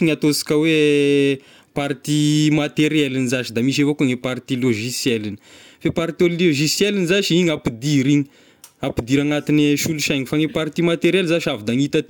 ny ataonsika hoe partie materieleny zashy da misy avao koa ny partie logiciel-ny, fa partie logociel-ny zashy igny ampidiry igny, ampidiry anatign'ny solosaina, fa ny partie materielle zashy avy da ny hita